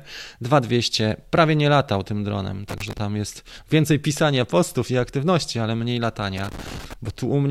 2200. Prawie nie latał tym dronem, także tam jest więcej pisania postów i aktywności, ale mniej latania, bo tu u mnie